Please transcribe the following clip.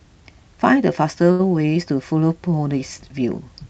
find the fastest way to Fusionopolis View